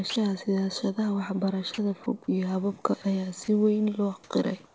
siyaasadaha waxbarashada fog iyo hababka ayaa si weyn loo qiray.